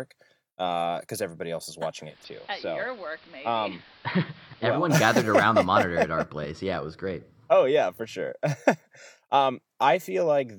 work because uh, everybody else is watching it too. At so, your work, maybe. Um, Everyone gathered around the monitor at our place. Yeah, it was great. Oh yeah, for sure. um, I feel like